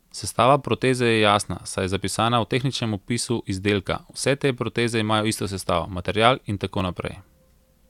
Sestava proteze je jasna, saj je zapisana v tehničnem opisu izdelka, vse te proteze imajo isto sestavo, material in tako naprej.